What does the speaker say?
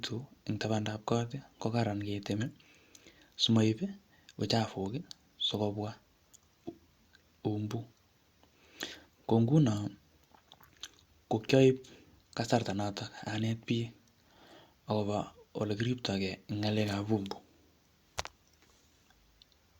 en tabantab koot ko Karan keteme simoib uchavuk sikobwa umbu, ko ng'unon ko kioib kasarta noton aneet biik akobo olekiriptokei en ng'alekab umbu.